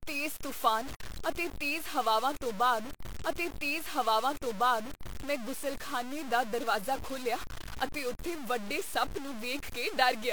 ਤੇਜ਼ ਤੂਫਾਨ ਅਤੇ ਤੇਜ਼ ਹਵਾਵਾਂ ਤੋਂ ਬਾਅਦ, ਮੈਂ ਗੁਸਲਖ਼ਾਨੇ ਦਾ ਦਰਵਾਜ਼ਾ ਖੋਲ੍ਹਿਆ ਅਤੇ ਉੱਥੇ ਵੱਡੇ ਸੱਪ ਨੂੰ ਵੇਖ ਕੇ ਡਰ